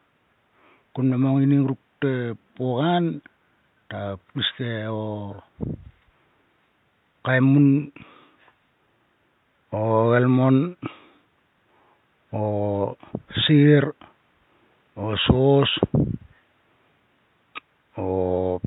Kun mnam o ngaining ruk te pogan ta pis te o kaimun. o gelmon o ser. o sos. o